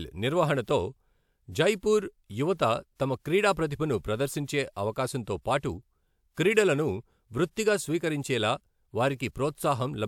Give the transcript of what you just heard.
నిర్వహణతో జైపూర్ యువత తమ క్రీడా ప్రతిభను ప్రదర్శించే అవకాశంతోపాటు క్రీడలను వృత్తిగా స్వీకరించేలా వారికి ప్రోత్సాహం